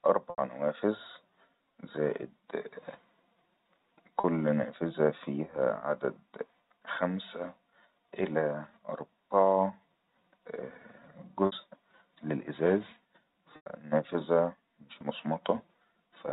اربع نوافز زائد كل نافز فيها خمسه الي اربعه ههء جزء ازاز فا النافزة مش مسمطه